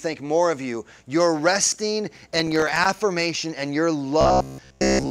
think more of you. You're resting and your affirmation and your love, his